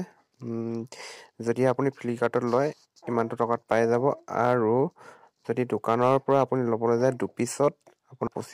যদি আপুনি ফ্লিপকাৰ্টত লয় ইমানটো টকাত পাই যাব আৰু যদি দোকানৰ পৰা আপুনি ল'বলৈ যায় দুপিছত আপোনাৰ পঁচিছ